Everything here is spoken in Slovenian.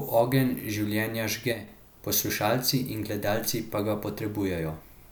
ogenj življenja žge, poslušalci in gledalci pa ga potrebujejo.